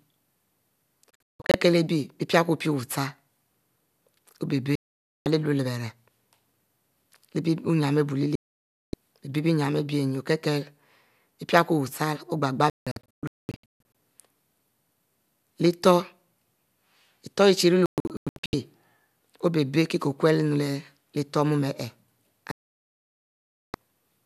beloro okiele-kiele abie biepie ko pie buclele obieh bie omiele olur-lehbirep leh biu nyiam are biuleh bie-bie benyiam ari bie ninne okiele-kiele biepie kwo wuchile ogile-gile berep leh utoho iutoho ihieh chie ire leh wu-mpie-obieh ko kule ninu leh utoho mu ayeh